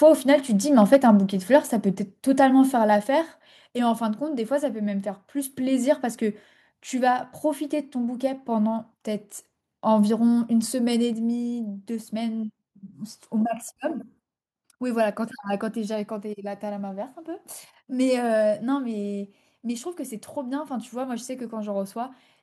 fois, au final, tu te dis, mais en fait, un bouquet de fleurs, ça peut peut-être totalement faire l'affaire. Et en fin de compte, des fois, ça peut même faire plus plaisir parce que tu vas profiter de ton bouquet pendant peut-être environ une semaine et demie, deux semaines au maximum. Oui, voilà, quand t'as- quand t'es ja- quand t'es là, t'as la main verte un peu. Mais euh, non, mais, mais je trouve que c'est trop bien. Enfin, tu vois, moi, je sais que quand j'en reçois,